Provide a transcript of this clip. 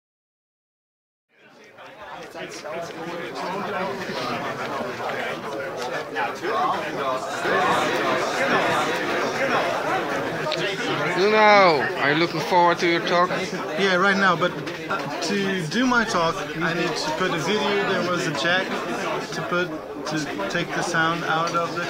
Bruno, are you looking forward to your talk? Yeah, right now, but to do my talk, I need to put a video, there was a jack to put to take the sound out of the